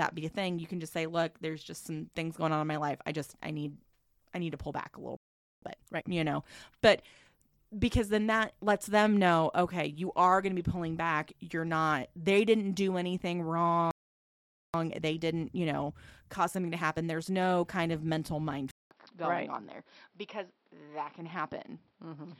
that be a thing you can just say look there's just some things going on in my life i just i need i need to pull back a little bit right you know but because then that lets them know okay you are going to be pulling back you're not they didn't do anything wrong they didn't you know cause something to happen there's no kind of mental mind fuck going right. on there because that can happen mm-hmm. and if